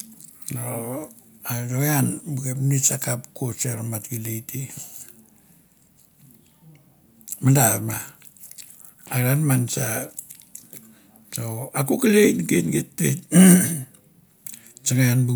oooh are ian bu kapnets akap ko ser mat kelei te. Madar ma are an man sa, so ako kelei neken geit te tsanga ian bu